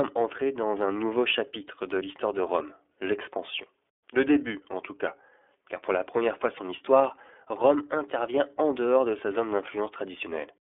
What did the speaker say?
entrés dans un nouveau chapitre de l'histoire de Rome, l'expansion. Le début, en tout cas, car pour la première fois de son histoire, Rome intervient en dehors de sa zone d'influence traditionnelle.